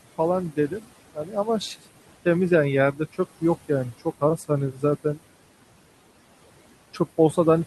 falan dedim. Hani ama ş- temiz yani yerde çöp yok yani çok az. Hani zaten çöp olsa da hani